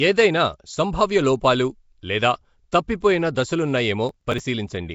ఏదైనా సంభావ్య లోపాలు లేదా తప్పిపోయిన దశలున్నాయేమో పరిశీలించండి.